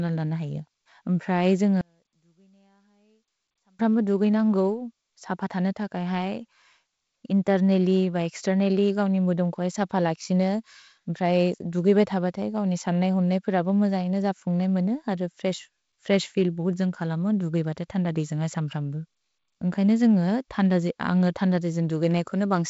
न है। म्प्रए जन्ग दुगिनेअ है, सम्प्र म दुगिन न्गौ, सप थन तकै है, इन्तेर्नल्ल्य् ब एक्स्तेर्नल्ल्य् गौनि मोदम्को है सप लक्सिन। म्प्रए दुगिबेत बत् है, गौनि सन्ने हुन्ने, पिर बो म जने जफुन्ग्ने, मेने हर फ्रेश् फील् बोहुत् जन्ग् कलम दुगिबेत थन्द देजेन् है सम्प्रम्बु। अन्ग्कैन जन्ग अन्ग थन्द देजेन् दुगिनेअ है, कोनो